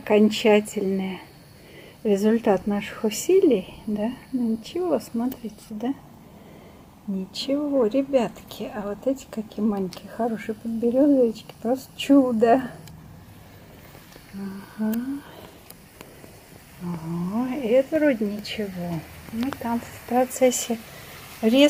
окончательное результат наших усилий, да? Ну, ничего, смотрите, да? Ничего, ребятки, а вот эти какие маленькие хорошие подберезовички, просто чудо. Ага. Ага, это вроде ничего. Мы там в процессе